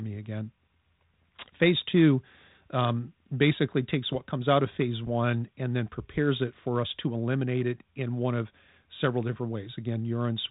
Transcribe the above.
me again. Phase two um, basically takes what comes out of phase one and then prepares it for us to eliminate it in one of several different ways again, urine,